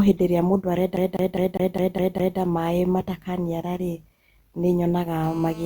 hĩndĩ ĩrĩa mũndũ arenda maĩ matakaniara rĩ, nĩnyonaga magĩetha